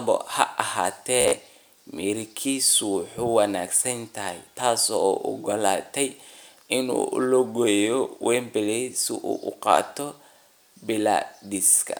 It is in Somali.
ha ahaatee, miyirkiisu wuu wanaagsanaa taas oo u ogolaatay inuu u lugeeyo Wembley si uu u qaato biladdiisa.